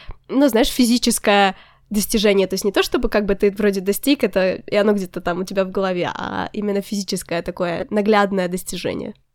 ну, знаешь, физическое достижение, то есть не то, чтобы как бы ты вроде достиг это, и оно где-то там у тебя в голове, а именно физическое такое наглядное достижение.